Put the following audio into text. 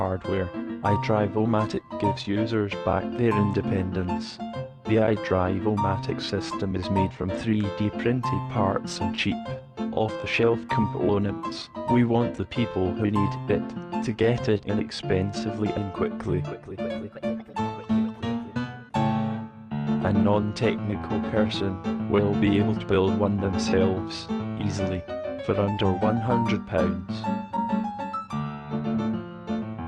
hardware, Eyedrivomatic gives users back their independence. The Eyedrivomatic system is made from 3D printed parts and cheap, off-the-shelf components. We want the people who need it to get it inexpensively and quickly. quickly, quickly, quickly non-technical person will be able to build one themselves, easily, for under £100.